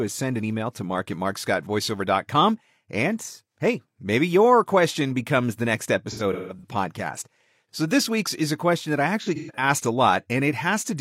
is send an email to mark at markscottvoiceover.com. And hey, maybe your question becomes the next episode of the podcast. So, this week's is a question that I actually get asked a lot, and it has to